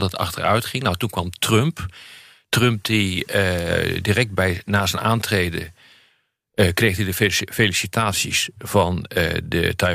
het achteruit ging. Nou, toen kwam Trump. Trump die eh, direct bij, na zijn aantreden eh, kreeg hij de felicitaties van eh, de